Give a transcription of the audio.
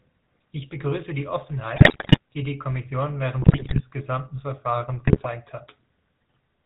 Ich begrüße die Offenheit, die die Kommission während dieses gesamten Verfahrens gezeigt hat.